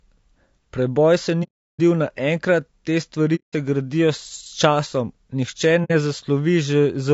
Preboj se zgodil naenkrat, te stvari se gradijo s časom, nihče ne zaslovi že z